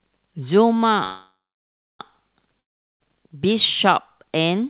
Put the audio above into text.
Zelma Bishop and